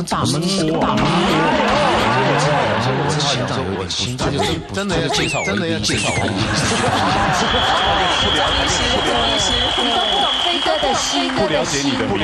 怎么是是个大闷锅啊？哎呦，所以我只好讲说，我心脏有一点不舒服，他就真 真的要介绍我一个医生去看医生。哦，他就不了解医生，你都不懂飞哥的心，不